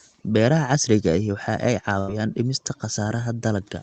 Beeraha casriga ahi waxa ay caawiyaan dhimista khasaaraha dalagga.